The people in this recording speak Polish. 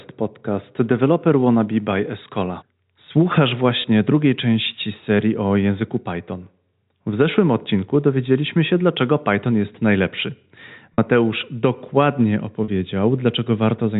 podcast Developer Wannabe by Escola. Słuchasz właśnie drugiej części serii o języku Python. W zeszłym odcinku dowiedzieliśmy się, dlaczego Python jest najlepszy. Mateusz dokładnie opowiedział, dlaczego warto